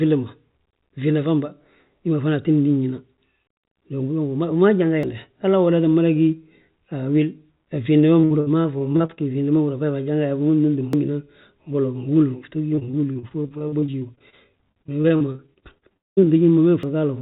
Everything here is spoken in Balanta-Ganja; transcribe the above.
filli ma. Fyinde famba, hima fana ati dinñía. Wi ma janga yaale, hala awodaa ttin mada ga awil, yaa fyinde ma húri yaa fma fgí, fyinde ma húri yaa fmgi mboonjina fngúuli, ftogí fngúul yoo, fo boji yoo. Iyoo, wee ma ndu unto ñí mo fee fgí fgalgaalo